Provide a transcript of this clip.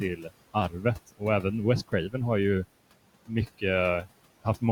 till arvet, och även Wes Craven har ju mycket haft